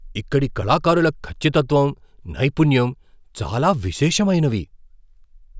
ఇక్కడి కళాకారుల ఖచ్చితత్వం, నైపుణ్యం చాలా విశేషమైనవి.